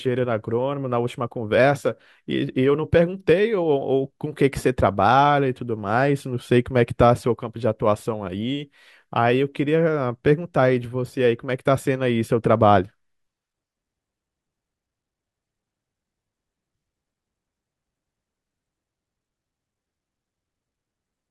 engenheiro agrônomo na última conversa e, e eu não perguntei ou, ou com o que que você trabalha e tudo mais, não sei como é que tá seu campo de atuação aí. Aí eu queria perguntar aí de você aí, como é que tá sendo aí seu trabalho?